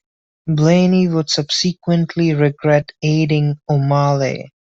Blaney would subsequently regret aiding O'Malley